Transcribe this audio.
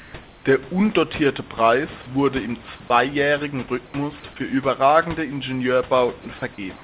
Der undotierte Preis wurde im zweijährigen Rhythmus für überragende Ingenieurbauten vergeben.